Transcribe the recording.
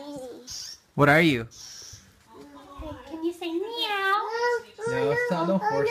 What are you? Can you say meow? No, stop, don't force